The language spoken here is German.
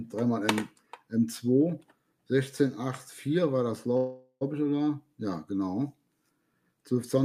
3 M, M2. 1684 war das, glaube ich, oder? Ja, genau.